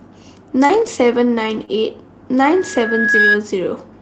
nine seven nine eight nine seven Zero Zero